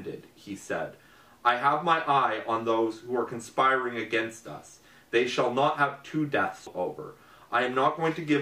he said. I have my eye on those who are conspiring against us. They shall not have two deaths over. I am not going to give